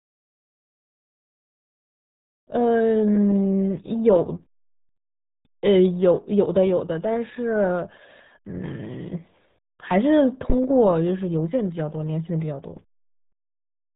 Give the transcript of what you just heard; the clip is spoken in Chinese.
呃嗯，有呃，有有的有的，但是，嗯，还是通过就是邮件比较多，联系的比较多。